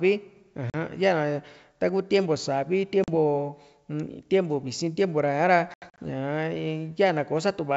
aja yana taku tiempu savi tiempo visi´n tiempo ra ha´ra ñaa in yana kò´o satuva